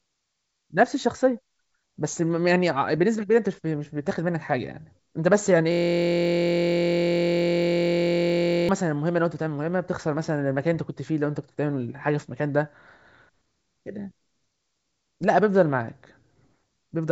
نفس الشخصيه بس م- يعني ع- بالنسبه كبيره انت مش مش بتاخد منك حاجه يعني انت بس يعني ايه مثلا المهمه لو انت بتعمل مهمه بتخسر مثلا المكان انت كنت فيه لو انت كنت بتعمل حاجه في المكان ده كده لا بيفضل معاك بيفضل